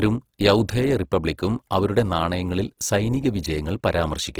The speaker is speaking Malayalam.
യൗധേയ റിപ്പബ്ലിക്കും അവരുടെ നാണയങ്ങളിൽ സൈനിക വിജയങ്ങൾ പരാമർശിക്കുന്നു.